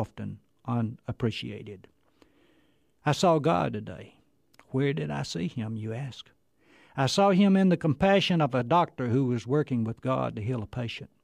often unappreciated. I saw God today. Where did I see him, you ask? I saw him in the compassion of a doctor who was working with God to heal a patient.